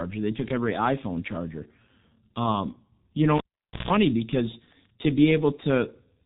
charger. They took every iPhone charger. Um, you know, funny because to be able to